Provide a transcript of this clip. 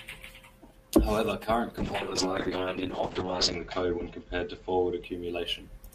However, current compilers lag behind in optimizing the code when compared to forward accumulation.